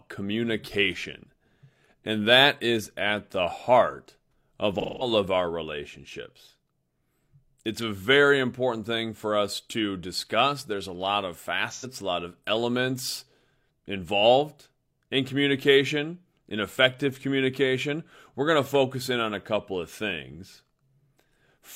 communication. And that is at the heart of of our relationships. It's a very important thing for us to discuss. There's a lot of facets, a lot of elements involved in communication, in effective communication. We're going to focus in on a couple of things.